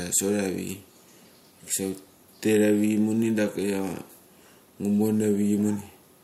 sot avichei. Sa hutet avik da kia humon avik imone,